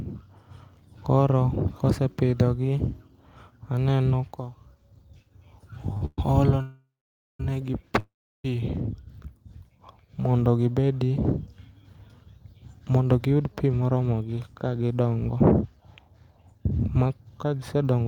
koro kosepidhogi, aneno ko oolonegi pi. Mondo gibedi, mondo giyud pi moromo gi ka gidongo. Ma kagisedongo